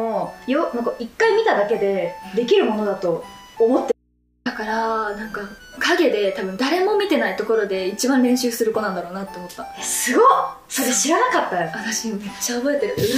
もよなんか一回見ただけでできるものだと思ってだからなんか影で多分誰も見てないところで一番練習する子なんだろうなって思ったえすごっそれ知らなかったよ私めっちゃ覚えてるうる